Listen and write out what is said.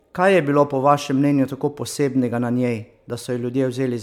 Kaj je bilo po vašem mnenju tako posebnega na njej, da so jo ljudje vzeli